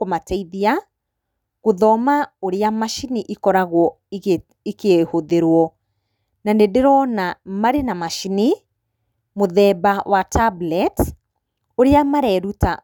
ũkũmateithia gũthoma ũrĩa macini ikoragwo ikĩhũthĩrwo. Na nĩndĩrona marĩ na macini mũthemba wa tablet ũrĩa mareruta